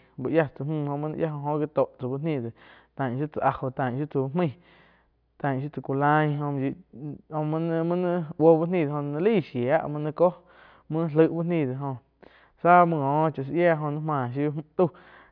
uh yah tsá müh oh main naih yáh jo oh gi tóh tzá úh ni do tain shiu tsá ajo tain shiu tzá uh main tain shiu tsá kulai njo main yoi jo muoh ni buoh úh ni do jo nai lai shia mu nai kóhm muoh naih laih uh ni do záh muoh ngo chá sáh yiáh jo nain ma shiu mju tauh